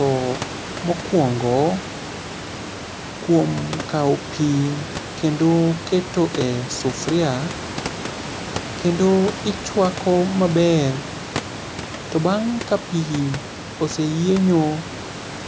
mokwongo, kuom kawo pi kendo keto e sufria, kendo ichwako maber, to bang' ka pi oseyienyo